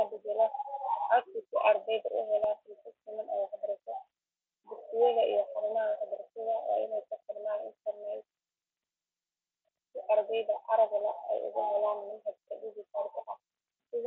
beddelo cod si ardaydu u helaan fursad siman oo waxbarasho. Dugsiyada iyo xarumaha waxbarashada waa in ay ku xirmaan internet si ardayda aragga la’ ay ugu helaan manhajka dhijitaal ah. Sidoo